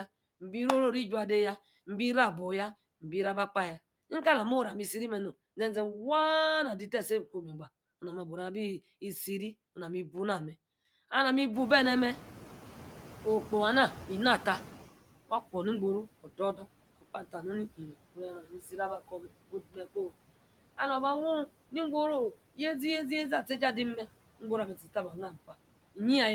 yaa. meh ro-oro-rí idude yaa mbi. abuow. yaa. mbí rah. aba-kpa yaa. nka. alamí awo. ora ame isi-ri meh nom. zezee waa. na-ade tese eem íkwom. ebah. nam ma borru ameh aabí siri. nta bu nameh ahu-mí buu. bene ne-meh. okpo. ana. ina ta. waa kwor. ni-igboru odue ami kpa mka omuni eeh. oru. ala-mi-isi-ri aba kor meh. ni mer kooh. alor ba wu ne-igb-oru yeȝi-yeȝi. atie-eji adim meh. igboru amer tie-tie aba. ah-nami kpah. iyi-yaa yeru.